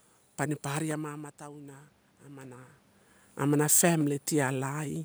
panipa ari ama amatauna amana, amana family tialai